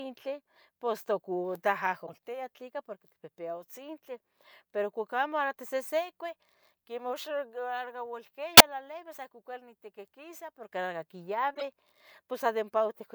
utzintli pos tucu tiahacoltia tlaca porque itpihpiah utzintli, pero ihcuac amo tisihsicui quimox argaolquiah lalibis acmo cuali nic tiquihquisa porque quiyabih pos sa de ompa ricuih